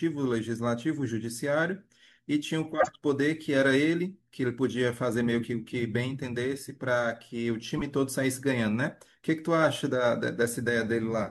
o legislativo, o judiciário e tinha o quarto poder que era ele, que ele podia fazer meio que o que bem entendesse para que o time todo saísse ganhando, né? O que que tu acha da, da- dessa ideia dele lá?